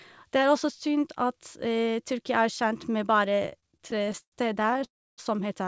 Det er også synd at Tyrkia er kjent med bare tre steder, som heter